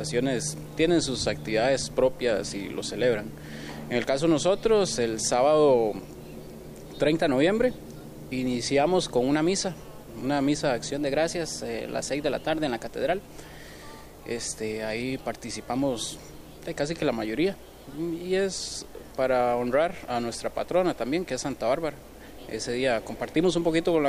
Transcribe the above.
estaciones tienen sus actividades propias y lo celebran. En el caso de nosotros, el sábado 30 de noviembre iniciamos con una misa, una misa de acción de gracias a eh, las 6 de la tarde en la catedral. Este, ahí participamos de casi que la mayoría y es para honrar a nuestra patrona también, que es Santa Bárbara. Ese día compartimos un poquito con la